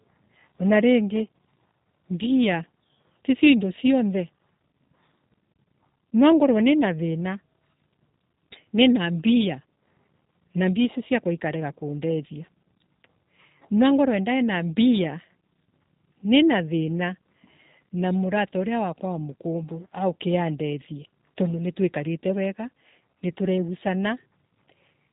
Na ringi mbia ticio indo cionthe. Nwangirwe nina thina nina mbia na mbia icio ciakwa ikarega kundeithia. Nwangorwe ndaina mbia nina thina na murata uria wakwa wa mukumbu auke andethie tondu nitwikarite wega nituregucara